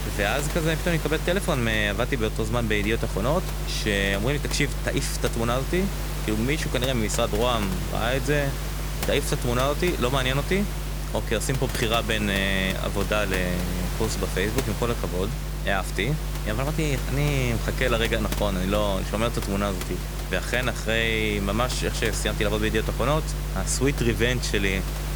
ואז כזה פתאום אני מקבל טלפון, עבדתי באותו זמן בידיעות אחרונות, שאומרים לי תקשיב תעיף את התמונה הזאתי, כאילו מישהו כנראה ממשרד רוה"מ ראה את זה, תעיף את התמונה הזאתי, לא מעניין אותי. אוקיי עושים פה בחירה בין אה, עבודה לפוסט בפייסבוק עם כל הכבוד, העפתי, אבל אמרתי אני מחכה לרגע הנכון, אני לא, שומר את התמונה הזאתי. ואכן אחרי ממש איך שסיימתי לעבוד בידיעות אחרונות, הסוויט ריבנט שלי